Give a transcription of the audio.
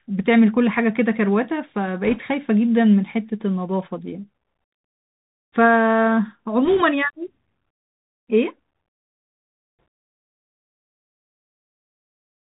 بتعمل كل حاجه كده كروته فبقيت خايفه جدا من حته النظافه دي يعني. فعموما يعني ايه